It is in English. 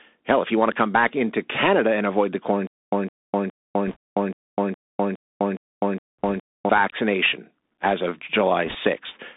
Hell, if you want to come back into Canada and avoid the quarantine vaccination as of July 6th.